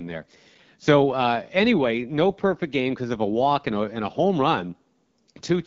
there. So, uh, anyway, no perfect game because of a walk and a, and a home run. 2